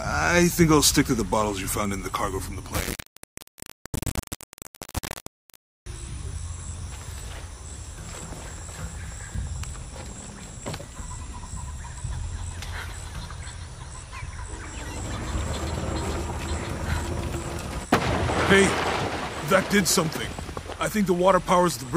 I think I'll stick to the bottles you found in the cargo from the plane. Hey, that did something. I think the water powers the